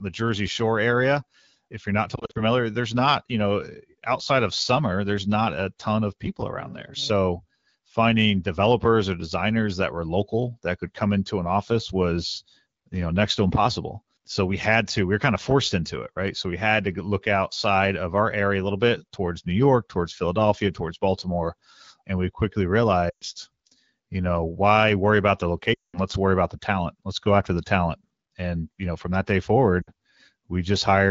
in the Jersey Shore area. If you're not totally familiar, there's not, you know, outside of summer, there's not a ton of people around there. So finding developers or designers that were local that could come into an office was, you know, next to impossible. So we had to, we were kind of forced into it, right? So we had to look outside of our area a little bit towards New York, towards Philadelphia, towards Baltimore. And we quickly realized, you know, why worry about the location? Let's worry about the talent. Let's go after the talent. And, you know, from that day forward, we just hired